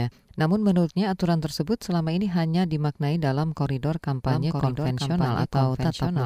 Namun menurutnya aturan tersebut selama ini hanya dimaknai dalam koridor kampanye konvensional atau tatap